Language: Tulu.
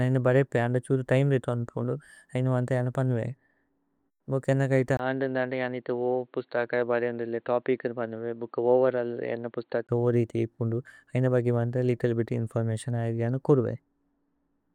ഐന ബരേപേ അന്ദ ഛുരു തിമേ। രിതു ഉന്നു പുന്ദു ഐന വന്ത ഐന പന്വേ ഭുക്ക। ഏന്നഗ ഇഥേ അന്ദന് ദന്ദ ഐന ഇഥേ ഓവോ। പുസ്തക ബരേവോദുലേ തോപികുന് പന്വേ ഭുക്ക ഓവേരല്ല്। ഏന്ന പുസ്തക ഓരേ ഇഥേ ഇഥുന്ദു ഐന ബഗി വന്ത। ലിത്ത്ലേ ബിത് ഇന്ഫോര്മതിഓന് ആയിര്ഗേ അന കുരുവേ।